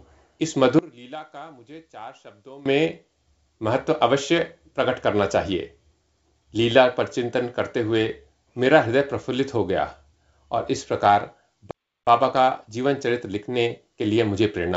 इस मधुर लीला का मुझे चार शब्दों में महत्व अवश्य प्रकट करना चाहिए लीला पर चिंतन करते हुए मेरा हृदय प्रफुल्लित हो गया और इस प्रकार बाबा का जीवन चरित्र लिखने के लिए मुझे प्रेरणा